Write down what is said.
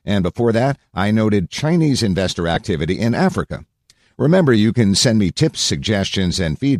and before that, I noted Chinese investor activity in Africa. Remember, you can send me tips, suggestions, and